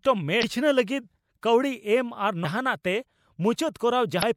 custom made ᱵᱤᱪᱷᱱᱟᱹ ᱞᱟᱹᱜᱤᱫ ᱠᱟᱹᱣᱰᱤ ᱮᱢ ᱟᱨ ᱡᱟᱦᱟᱸᱱᱟᱜ ᱛᱮ ᱢᱩᱪᱟᱹᱫ ᱠᱚᱨᱟᱣ ᱡᱟᱦᱟ ᱵᱟᱭ